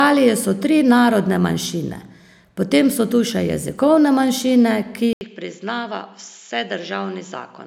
Italiji so tri narodne manjšine, potem so tu še jezikovne manjšine, ki jih priznava vsedržavni zakon.